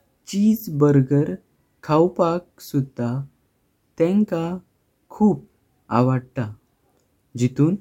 cheeseburger खावपाक सुधा तेंकां खूब आवडता जितुन